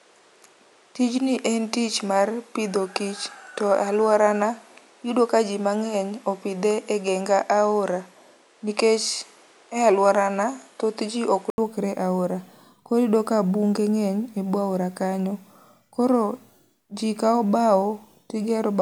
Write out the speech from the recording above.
Tijni en tich mar pidho kich to alworana iyudo ka ji mangény opidhe e geng aora. Nikech e alworana thoth ji ok lwokre e aora, koro iyudo ka bunge ngény e bwo aora kanyo. Koro ji kao bao tigero